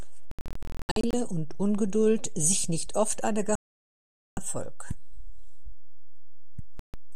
Eile und Ungeduld sich nicht oft eine Erfolg.